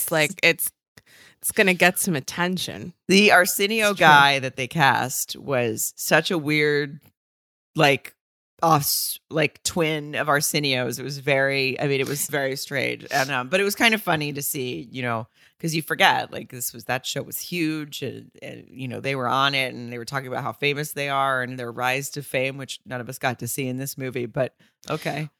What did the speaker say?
like it's it's gonna get some attention. The Arsenio guy that they cast was such a weird, like off like twin of Arsenio's. It was very, I mean, it was very strange, and um, but it was kind of funny to see, you know, because you forget like this was that show was huge and, and, you know they were on it and they were talking about how famous they are and their rise to fame which none of us got to see in this movie but okay